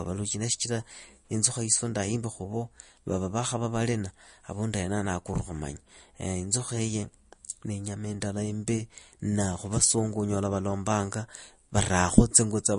valochi neshichira inzukha yisuunda khuvo, vava vaakhava valina? Havundu henaho ndakorwa khumanya. Inzukha hiyi ni inyama indala imbi na khuwasungu unyola valombanga varakhu tsingutsa